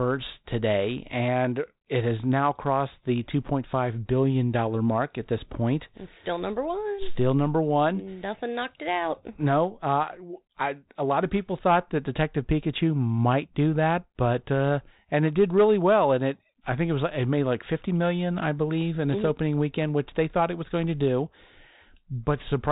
numbers today, and it has now crossed the $2.5 billion mark at this point. It's still number one. Still number one. Nothing knocked it out. No. Uh, I, a lot of people thought that Detective Pikachu might do that, but, uh, and it did really well. And it, I think it was, it made like 50 million, I believe, in its mm-hmm. opening weekend, which they thought it was going to do. But